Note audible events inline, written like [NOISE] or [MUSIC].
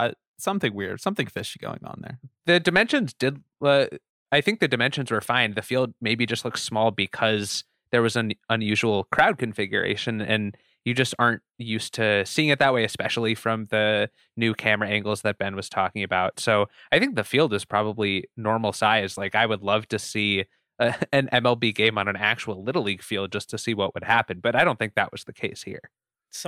I, something weird, something fishy going on there. The dimensions did. Uh, I think the dimensions were fine. The field maybe just looks small because there was an unusual crowd configuration, and you just aren't used to seeing it that way, especially from the new camera angles that Ben was talking about. So I think the field is probably normal size. Like I would love to see a, [LAUGHS] an MLB game on an actual little league field just to see what would happen, but I don't think that was the case here.